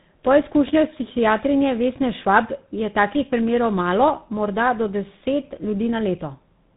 Po izkušnjah psihiatrinje Vesne Švab je takih primerov malo, morda do deset ljudi na leto.